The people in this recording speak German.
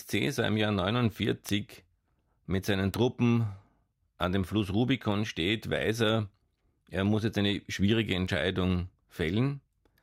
Caesar im Jahr 49 mit seinen Truppen an dem Fluss Rubicon steht, weiß er, er muss jetzt eine schwierige Entscheidung fällen.